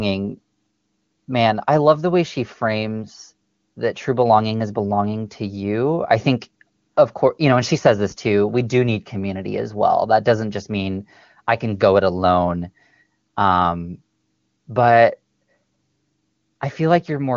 Man, I love the way she frames that true belonging is belonging to you. I think, of course, you know, and she says this too. We do need community as well. That doesn't just mean I can go it alone, um, but I feel like you're more